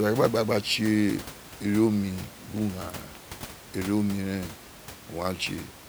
a gba gbáà tse irí ọmi bírì urun gháàn rén te rí omí réèn owun agháaà tse